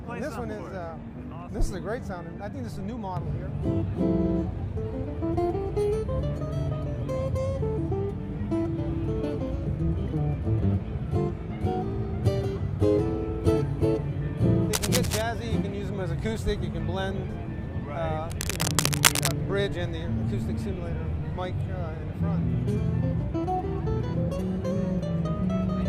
play this one? Is uh, awesome. this is a great sound? I think this is a new model here. They can get jazzy. You can use them as acoustic. You can blend, right. uh, you know, uh, the bridge and the acoustic simulator mic uh, in the front.